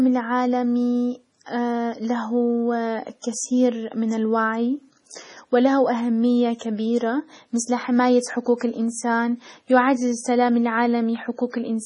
العالمي له كسير من الوعي وله اهمية كبيرة مسل حماية حقوق الانسان. يعزز السلام العالمي حقوق